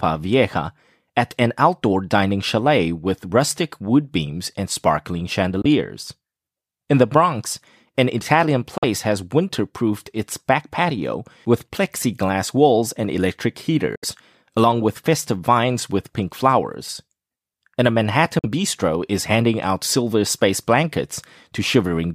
vieja at an outdoor dining chalet with rustic wood beams and sparkling chandeliers. In the Bronx, an Italian place has winter-proofed its back patio with plexiglass walls and electric heaters, along with festive vines with pink flowers. And a Manhattan bistro is handing out silver space blankets to shivering